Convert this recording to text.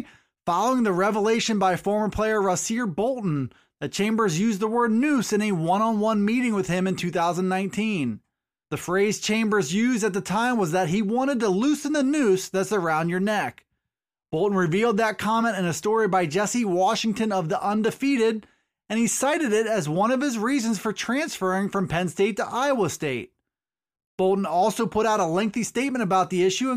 following the revelation by former player Rasir Bolton that Chambers used the word noose in a one on one meeting with him in 2019. The phrase Chambers used at the time was that he wanted to loosen the noose that's around your neck. Bolton revealed that comment in a story by Jesse Washington of The Undefeated, and he cited it as one of his reasons for transferring from Penn State to Iowa State. Bolton also put out a lengthy statement about the issue and